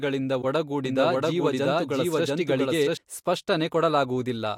ಒಡಗೂಡಿದ ಜೀವಜಂತುಗಳ ಸೃಷ್ಟಿಗಳಿಗೆ ಸ್ಪಷ್ಟನೆ ಕೊಡಲಾಗುವುದಿಲ್ಲ.